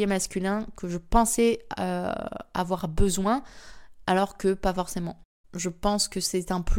masculin que je pensais euh, avoir besoin alors que pas forcément je pense que c'est un